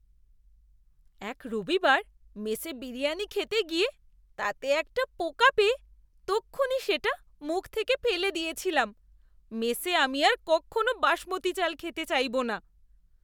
এক রবিবার মেসে বিরিয়ানি খেতে গিয়ে তাতে একটা পোকা পেয়ে তক্ষুণি সেটা মুখ থেকে ফেলে দিয়েছিলাম। মেসে আমি আর কক্ষনো বাসমতী চাল খেতে চাইবো না!